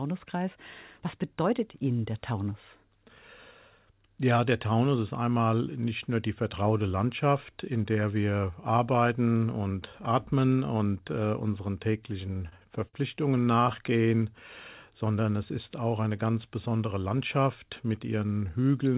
Hochtaunuskreis. Was bedeutet Ihnen der Taunus? Ja, der Taunus ist einmal nicht nur die vertraute Landschaft, in der wir arbeiten und atmen und äh, unseren täglichen Verpflichtungen nachgehen, sondern es ist auch eine ganz besondere Landschaft mit ihren Hügeln